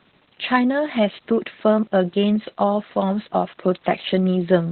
China has stood firm against all forms of protectionism